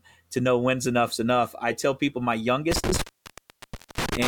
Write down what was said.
to know when's enough's enough. I tell people my youngest